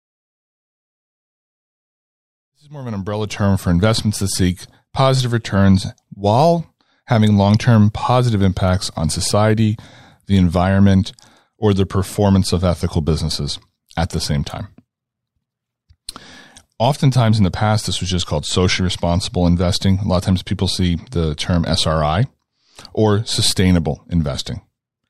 sustainable investing. This is more of an umbrella term for investments that seek positive returns while having long term positive impacts on society, the environment, or the performance of ethical businesses at the same time. Oftentimes in the past, this was just called socially responsible investing. A lot of times people see the term SRI, or sustainable investing.